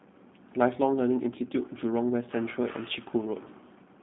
Lifelong Learning Institute Jurong West Central and Chiku Road